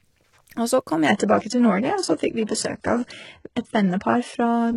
Og så kom jeg tilbake til Norge, og så fikk vi besøk av et vennepar fra